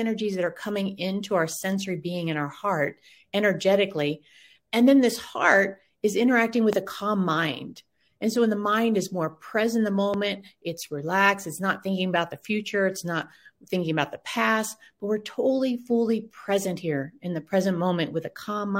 energies that are coming into our sensory being in our heart energetically. And then this heart is interacting with a calm mind. And so when the mind is more present in the moment, it's relaxed, it's not thinking about the future, it's not thinking about the past, but we're totally fully present here in the present moment with a calm